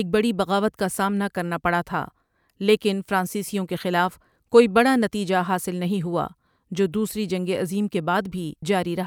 ایک بڑی بغاوت کا سامنا کرنا پڑا تھا لیکن فرانسیسیوں کے خلاف کوئی بڑا نتیجہ حاصل نہیں ہوا جو دوسری جنگ عظیم کے بعد بھی جاری